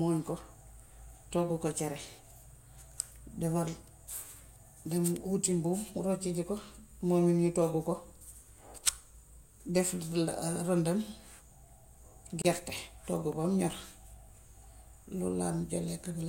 mooñ ko, togg ko cere, defar dem huti mbuum rocci ji ko; moom it ñu toggu ko, def rëndëm gerte togg bam ñor lool laa mujja lekk